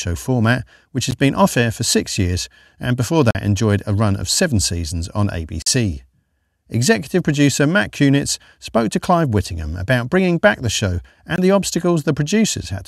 show format, which has been off air for six years and before that enjoyed a run of seven seasons on ABC. Executive producer Matt Kunitz spoke to Clive Whittingham about bringing back the show and the obstacles the producers had